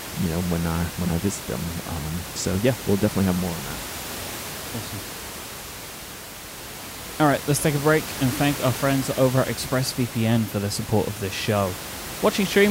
you know when I when I visit them. Um, so yeah, we'll definitely have more on that. Awesome. All right, let's take a break and thank our friends over at ExpressVPN for their support of this show. Watching streaming